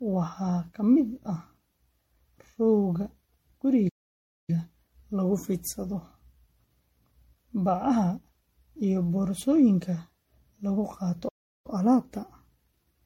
waxaa ka mid ah rooga guriga lagu fadhiisto, bacaha iyo boorsooyinka lagu qaato alaabta,